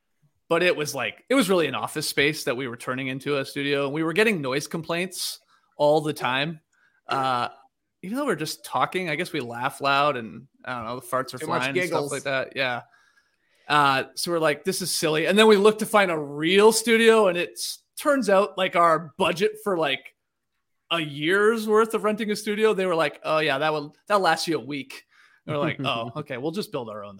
but it was like it was really an office space that we were turning into a studio. We were getting noise complaints all the time. Uh, even though we're just talking, I guess we laugh loud and I don't know, the farts are Too flying and stuff like that. Yeah. Uh, so we're like, this is silly. And then we look to find a real studio, and it turns out like our budget for like a year's worth of renting a studio, they were like, oh yeah, that will that lasts you a week. And we're like, oh okay, we'll just build our own